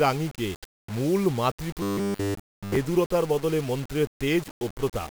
আঙিকে, মূল মাতৃপ্রতিমাতেও, মেদুরতার বদলে মন্ত্রের তেজ, ও প্রতাপ